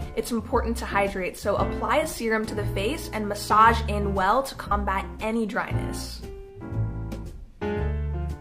it's important to hydrate, so apply a serum to the face and massage in well to combat any dryness.